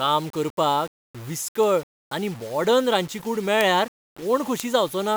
काम करपाक विस्कळ आनी मॉडर्न रांदची कूड मेळ्ळ्यार कोण खोशी जावचोना?